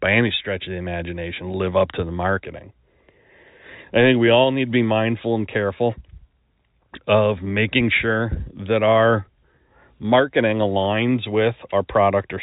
by any stretch of the imagination, live up to the marketing. I think we all need to be mindful and careful of making sure that our marketing aligns with our product or